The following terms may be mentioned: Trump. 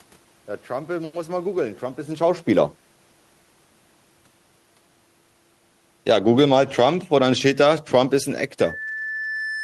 ja, Trump muss mal googeln. Trump ist ein Schauspieler. Ja, google mal Trump und dann steht da, Trump ist ein Actor.